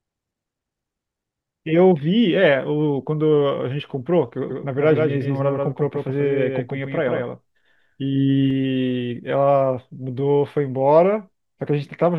Eu vi, é, o, quando a gente comprou, que eu- na verdade minha ex-namorada comprou pra fazer companhia pra ela. E ela mudou, foi embora. Só que a gente tava